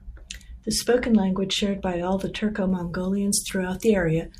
The spoken language shared by all the Turko-Mongolians throughout the area